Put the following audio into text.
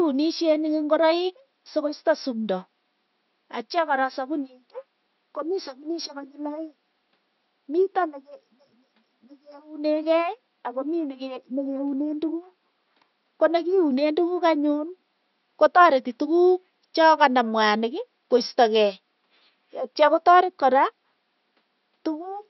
unisheen eng ngoroik so ko isto sumndo, atcha kora sapuniit ko mii sapunishek konyil aeng', mito neke ne ke uneekei ako mii neke ne keuneen tukuk, ko ne kiuneen tukuk anyun kotareti tukuuk cha kanaam mwanik koistakei, yetcha kotaret kora tukuuk